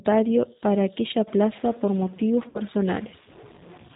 voluntario para aquella plaza por motivos personales.